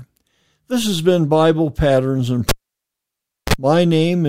This has been Bible Patterns and My name